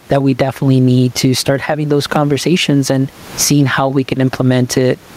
that we definitely need to start having those conversations and seeing how we can implement it